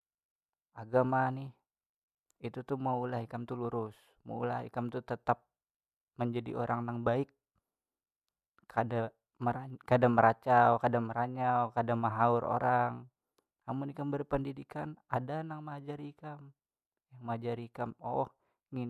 Agama nih itu tuh meulah ikam tu lurus meulah ikam tu tetap menjadi orang nang baik, kada- kada meracau kada meranyau kada mehaur orang amun ikam barpandidikan ada nang meajari kam oh ngini